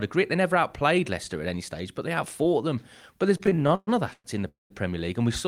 of grit. They never outplayed Leicester at any stage, but they outfought them. But there's been none of that in the Premier League, and we saw